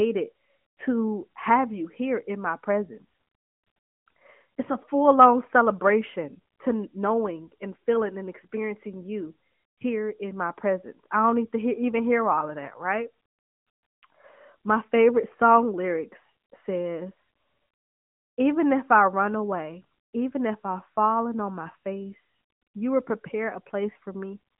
to have you here in my presence. It's a full on celebration to knowing and feeling and experiencing you here in my presence. I don't need to hear, even hear all of that, right? My favorite song lyrics says, Even if I run away, even if I've fallen on my face, you will prepare a place for me,